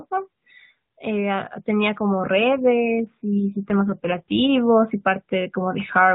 software, eh, a- tenía como redes y sistemas operativos y parte como de hardware,